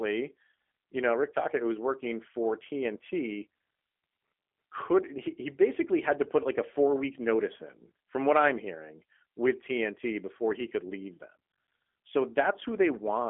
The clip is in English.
You know, Rick Tocchet, who's working for TNT, could he, he basically had to put like a four week notice in, from what I'm hearing, with TNT before he could leave them. So that's who they wanted.